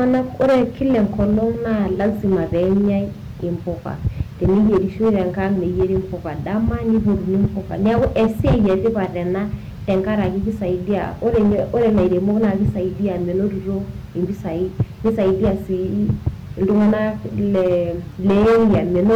ore kila enkolong' naa lasima pee enyai impuka, teniyierishoi tenkang', neyieri impuka dama, neipotini impuka, neaku esiai e tipat ena, tenkaraki keisaidia, ore ninye ilairemok naa keisaidia meinotito impesai , neisaidiaa sii iltung'ana le area